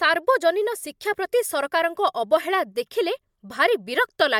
ସାର୍ବଜନୀନ ଶିକ୍ଷା ପ୍ରତି ସରକାରଙ୍କ ଅବହେଳା ଦେଖିଲେ ଭାରି ବିରକ୍ତ